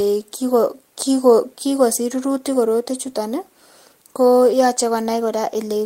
kigosich rurutik korotwechuton ko yoche konai kora ole